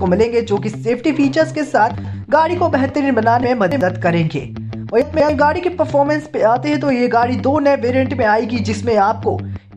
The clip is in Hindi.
को मिलेंगे जो कि सेफ्टी फीचर्स के साथ गाड़ी को बेहतरीन बनाने में मदद करेंगे यहाँ में गाड़ी के परफॉर्मेंस पे आते हैं तो ये गाड़ी दो नए वेरिएंट में आएगी जिसमें आपको